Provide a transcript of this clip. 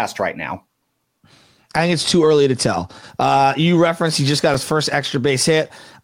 test right now? I think it's too early to tell. Uh, you referenced he just got his first extra base hit.